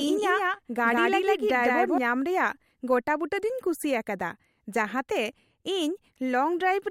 ᱤᱧ ᱤᱧᱟᱹᱜ ᱜᱟᱹᱰᱤ ᱞᱟᱹᱜᱤᱫ ᱰᱟᱭᱵᱚᱨ ᱧᱟᱢ ᱨᱮᱭᱟᱜ ᱜᱚᱴᱟᱵᱩᱴᱟᱹ ᱫᱩᱧ ᱠᱩᱥᱤ ᱟᱠᱟᱫᱟ ᱡᱟᱦᱟᱸᱛᱮ ᱤᱧ ᱞᱚᱝ ᱰᱨᱟᱭᱤᱵᱷ